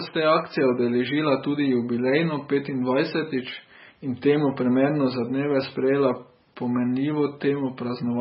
te akcije udeležila tudi jubilejno, petindvajsetič, in temu primerno za dneve sprejela pomenljivo temo Praznovanja.